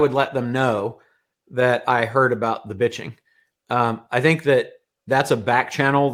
would let them know that i heard about the bitching um, i think that that's a back channel